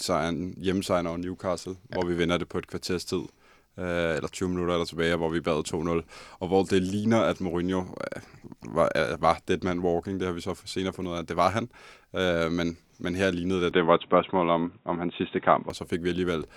sejren, hjemmesejren over Newcastle, ja. hvor vi vinder det på et kvarters tid, øh, eller 20 minutter eller tilbage, hvor vi bad 2-0, og hvor det ligner, at Mourinho øh, var, øh, var dead man walking, det har vi så senere fundet ud af, at det var han, Øh, men, men her lignede det, at det var et spørgsmål om, om hans sidste kamp, og så fik vi alligevel,